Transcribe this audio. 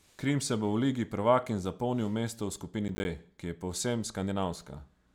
Krim se bo v ligi prvakinj zapolnil mesto v skupini D, ki je povsem skandinavska.